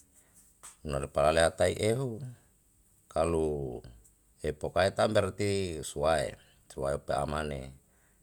unare palale ha tai ehu kalu epokae tam berati usuwae usuwae pe amane